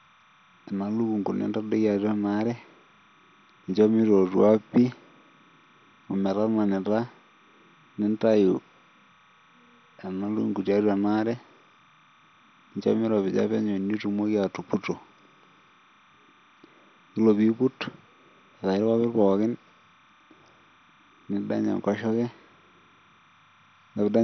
ena lukungu nintadoiki atua enaare, nincho mitootua pii, ometananita. Nintayu ena lukungu tiatua enaare, nincho miropija penyo nitumoki atuputuo, yiolo pee iput aitayu irpapit pookin, nidany enkoshoke, wore pee idany